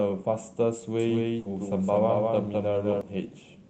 the fastest way to Sembawang Terminal Road H